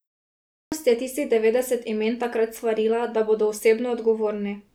Javnost je tistih devetdeset imen takrat svarila, da bodo osebno odgovorni.